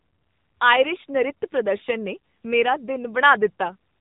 Irish ਨਰਿਤ ਪ੍ਰਦਰਸ਼ਨ ਨੇ ਮੇਰਾ ਦਿਨ ਬਣਾ ਦਿੱਤਾ।